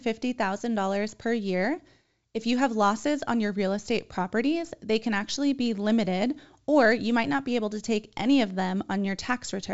$150,000 per year, if you have losses on your real estate properties, they can actually be limited, or you might not be able to take any of them on your tax